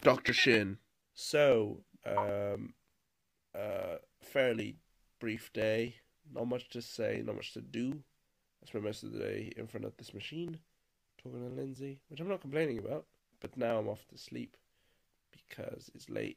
Dr. Sjin. So, um, uh, fairly brief day. Not much to say, not much to do. I spent most of the day in front of this machine talking to Lynsey, which I'm not complaining about. But now I'm off to sleep because it's late